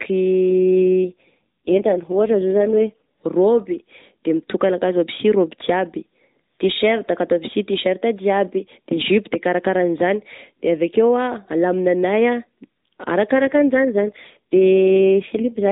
arakaraky entana, ohatra zao zany hoe rôby, de mitokana akato aby sy rôby jiaby, tiserta akato aby sy tiserta jiaby, de jupe de karakaran'izany, de avy akeo ah alaminanay m-arakaraka anjany zagny, de silipo